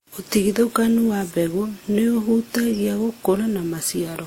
ũtigithũkanu wa mbegu nĩũhutagia gũkũra na maciaro.